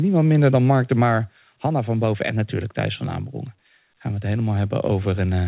niemand minder dan Mark de Maar, Hanna van Boven en natuurlijk Thijs van Aanbrongen. Gaan we het helemaal hebben over een eh,